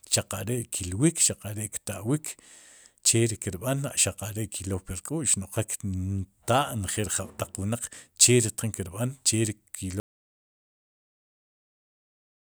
xaq are'kilwik, xaq are'kta'wiik, che ri kirb'an xaq are'klow pur k'u'x, noj qa kintaa, njeel ri jab'taq wnaq, che ri tjin kir b'an, chi ri klow